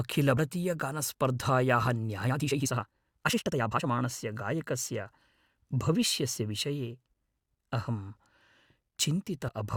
अखिलभारतीयगायनस्पर्धायाः न्यायाधीशैः सह अशिष्टतया भाषमाणस्य गायकस्य भविष्यस्य विषये अहं चिन्तितः